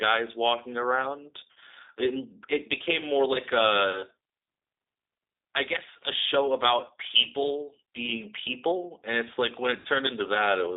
guys walking around. It it became more like a I guess a show about people being people. And it's like when turned into that, it was